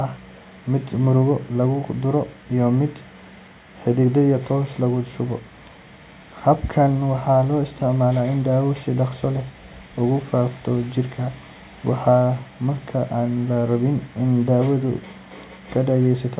ah, mid muruqa lagu duro, iyo mid xididka toos loogu shubo. Habkan waxaa loo isticmaalaa in daawo si dhaqso leh ugu faafto jirka ama marka aan la rabin in daawadu ka shaqeyso